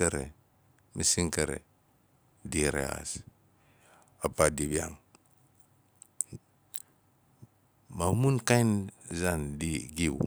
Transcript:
kare, masing kare, di rexaas a paa di wiyaang. Maa mun kaain zaan di giu.